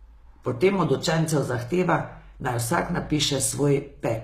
Potem od učencev zahteva, naj vsak napiše svoj